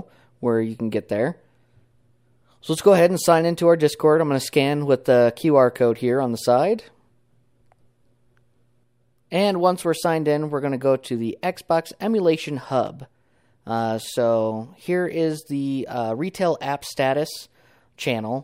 where you can get there. So let's go ahead and sign into our Discord. I'm going to scan with the QR code here on the side. And once we're signed in, we're going to go to the Xbox Emulation Hub. Uh, so here is the uh, retail app status channel,